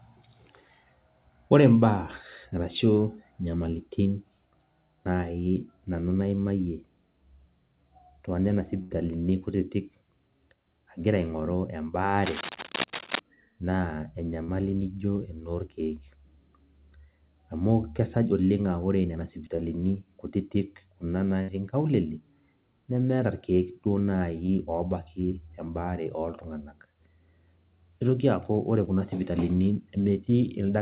ore mbaa, arashu inyamalitin naai nanu naimayie, too nena sipitalimni kutitik agira aingoru nanu ebaare. naa enyamali naijo enoorkeek amu kesaj oleng aaa ore nena sipitalini kutitik, kuna natii nkaulele nemeeta irkeek duoo naaji obaki ebaare ooltunganak. nitoki aaku ore kuna sipitalini natii